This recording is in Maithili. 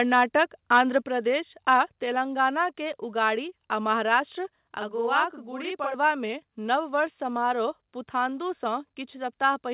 कर्नाटक, आन्ध्र प्रदेश, आ तेलंगाना के उगाड़ी आ महाराष्ट्र, आ गोवाक गुडी पड़वामे नव वर्ष समारोह पुथान्दू सँ किछु सप्ताह